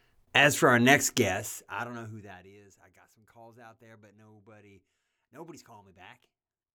As for our next guest, I don't know who that is. I got some calls out there, but nobody, nobody's calling me back.